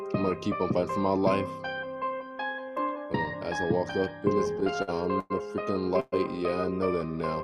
I'm gonna keep on fighting for my life. On, as I walk up in this bitch, I'm the freaking light. Yeah, I know that now.